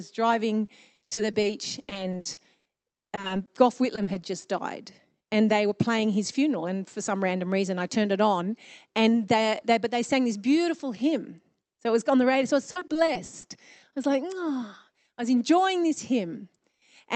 driving to the beach, and um, Gough Whitlam had just died, and they were playing his funeral. And for some random reason, I turned it on, and they, they but they sang this beautiful hymn. So it was on the radio. So I was so blessed. I was like, oh, I was enjoying this hymn,